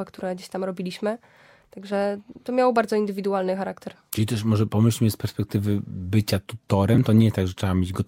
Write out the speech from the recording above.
które gdzieś tam robiliśmy. Także to miało bardzo indywidualny charakter. Czyli też może pomyślmy z perspektywy bycia tutorem, to nie tak, że trzeba mieć